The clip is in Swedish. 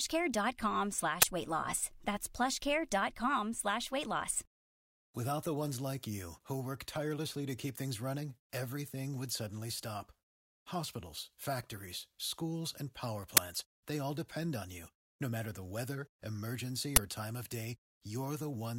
plushcare.com slash weight loss. That's plushcare.com slash weight loss. Without the ones like you, who work tirelessly to keep things running, everything would suddenly stop. Hospitals, factories, schools, and power plants, they all depend on you. No matter the weather, emergency, or time of day, you're the ones